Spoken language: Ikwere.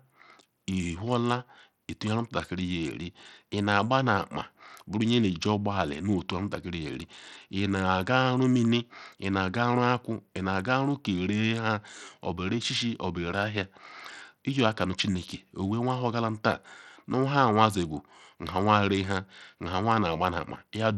iwhora ituya nhe omutakiri yeri inagbana akpa buru nye neji ogbo eli notun nhe omutakiri yeri inaga aru mini ina aga aru aku ina aga aru ke orerenhan obu ore isisi obu ore ahia iyekanu ehineke owee nu anwa nwhorgala taan nunha anwa nijiqu nu ha anwa renha nula ha anwa nu aqba nu akpa nuya